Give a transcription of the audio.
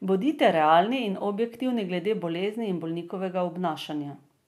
Bodite realni in objektivni glede bolezni in bolnikovega obnašanja.